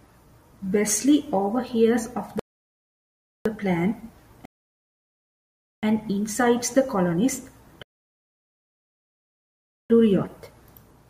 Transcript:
Wesley overhears of the plan and incites the colonists to riot.